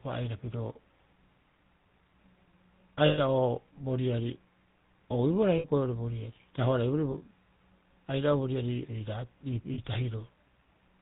aira pirio aira'oo bo riari, o ouibohara hioko'i oo'ore bo riari. O raoaraiborii aira'oo bo riari ii'oo ii tahiroo,